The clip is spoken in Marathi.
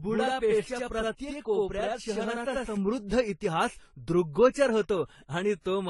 बुडापेस्टच्या प्रत्येक कोपऱ्यात शहराचा समृद्ध इतिहास दृग्गोचर होतो आणि तो